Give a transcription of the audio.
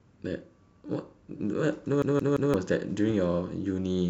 then what when then when was that during your uni